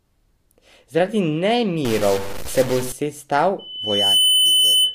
Zaradi nemirov se bo sestal vojaški vrh.